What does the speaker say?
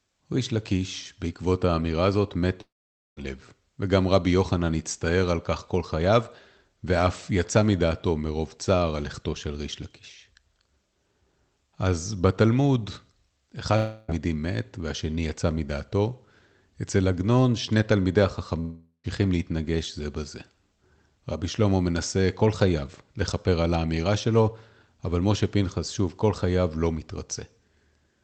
ריש לקיש, בעקבות האמירה הזאת, מת לב, וגם רבי יוחנן הצטער על כך כל חייו, ואף יצא מדעתו מרוב צער על לכתו של ריש לקיש. אז בתלמוד, אחד התלמידים מת והשני יצא מדעתו, אצל עגנון שני תלמידי החכמים ממשיכים להתנגש זה בזה. רבי שלמה מנסה כל חייו לכפר על האמירה שלו, אבל משה פנחס שוב כל חייו לא מתרצה.